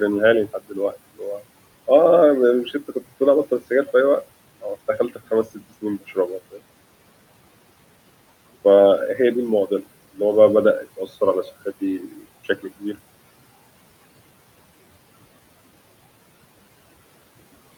فاكرينها لي لحد دلوقتي اللي هو اه مش انت كنت تقول ابطل السجاير في اي وقت اه دخلت في خمس ست سنين بشربها فاهم فهي دي المعضله اللي هو بقى بدأ يتأثر على صحتي بشكل كبير